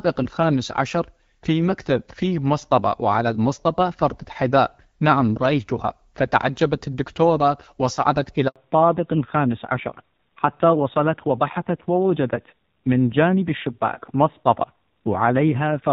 الخامس عشر في مكتب فيه مصطبة وعلى المصطبة فردة حذاء نعم رأيتها فتعجبت الدكتورة وصعدت إلى الطابق الخامس عشر حتى وصلت وبحثت ووجدت من جانب الشباك مسقطة وعليها